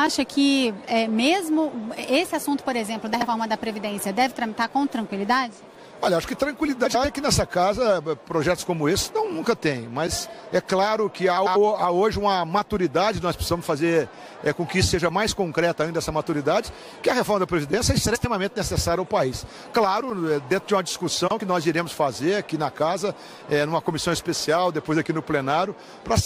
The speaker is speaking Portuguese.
acha que é, mesmo esse assunto, por exemplo, da reforma da Previdência, deve tramitar com tranquilidade? Olha, acho que tranquilidade é que nessa casa eh, projetos como esse não, nunca tem, mas é claro que há, há hoje uma maturidade, nós precisamos fazer é, com que isso seja mais concreta ainda essa maturidade, que a reforma da Previdência é extremamente necessária ao país. Claro, eh, dentro de uma discussão que nós iremos fazer aqui na casa, é, numa comissão especial, depois aqui no plenário, para